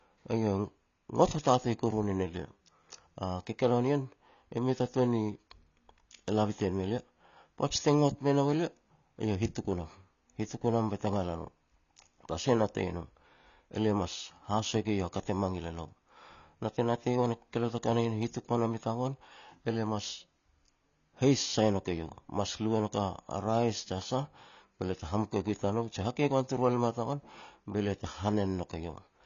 Eiau e ngot hatatei kuru nin elia. A kekeleo nien e mei ta tuan ni labitein me lia, poaj te ngot me nau e lia, eiau hitok u nam, hitok u nam be te ngal a no, tara sah e natei no, elia mas haso e gue iau a ka te mangil e nou. Na te natei e goan a kekeleo te ka na nien e hituk wanam i tagoan, elia mas heis sai nouk eiau. Mas lu e ngok a rais jia sah be lia te hamuk e gue tanou je hakei e goan turu walima tagoan be lia te hanen nouk eiau,